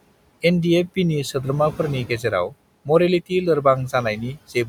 एनडिएफबिनि सोद्रोमाफोरनि गेजेराव मरेलिटि लोरबां जानायनि जेबो